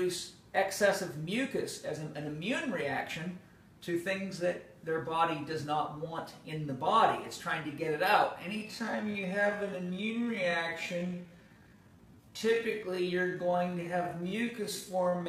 produce excessive mucus as an immune reaction to things that their body does not want in the body. It's trying to get it out. Anytime you have an immune reaction, typically you're going to have mucus